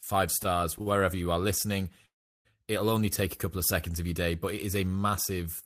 five stars wherever you are listening. It'll only take a couple of seconds of your day, but it is a massive,